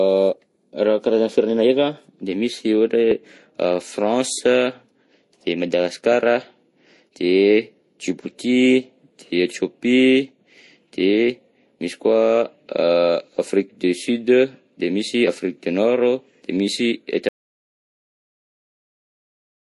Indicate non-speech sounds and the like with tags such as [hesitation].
[hesitation] Raha karazana firenena ndreka de misy ohatra hoe France, de Madagasikara, de [hesitation] Djibouti, de Ethiopie, de misy koa a- [hesitation] Afrique du Sud, de misy Afrique de Nord, de misy Etats Seychelles.